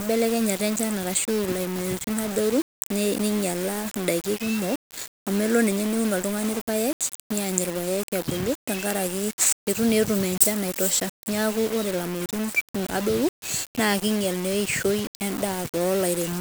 enkibelekenyata enchan ashuu ilameyutin adoru neinyiala indaiki kumok amu eleo ninye niun oltungani irpayek neany irpayek ebulu tenkaraki etu naa etum enchan naitosha neaku ore ilameyutin adoru naa keinyial naa endaa too ilairemok